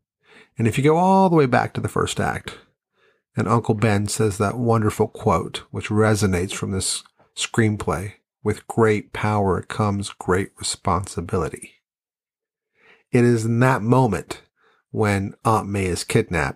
And if you go all the way back to the first act, and Uncle Ben says that wonderful quote, which resonates from this screenplay with great power comes great responsibility. It is in that moment when Aunt May is kidnapped